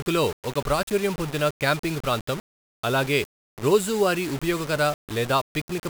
పార్కులో ఒక ప్రాచుర్యం పొందిన క్యాంపింగ్ ప్రాంతం, అలాగే రోజువారీ ఉపయోగకర లేదా పిక్నిక్